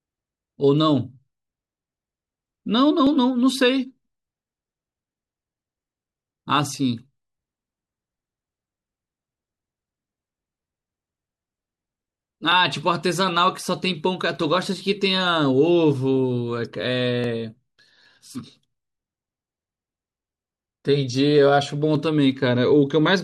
Ou não? Não, não, não, não sei. Ah, sim. Ah, tipo artesanal que só tem pão. ca- Tu gosta de que tenha ovo? É, é, entendi, eu acho bom também, cara. O que eu mais